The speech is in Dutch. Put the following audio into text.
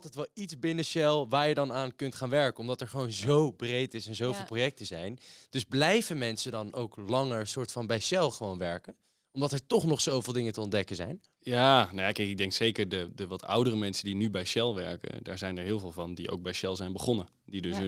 wel iets binnen Shell waar je dan aan kunt gaan werken. Omdat er gewoon zo breed is en zoveel projecten zijn. Dus blijven mensen dan ook langer soort van bij Shell gewoon werken? Omdat er toch nog zoveel dingen te ontdekken zijn. Ja, nou ja, kijk, ik denk zeker de, de wat oudere mensen die nu bij Shell werken, daar zijn er heel veel van die ook bij Shell zijn begonnen. Die dus hun